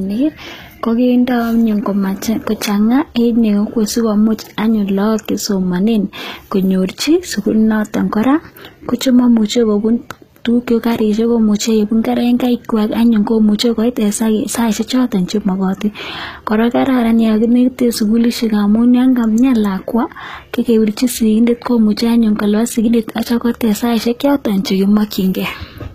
kokindo anyun komach kochang'a sikomuch anyun laak chesomanen konyorchike sugulit noton kora ko chemaimuche kobun tuguk choto cheuu karisiek ko kerengaisiek kwak. En saisiek choto kora kokraran yaan kamiani lakwa kokebirchi sikindet komuche kolabat sikindet aitya koit en saisiek choton cheki makienge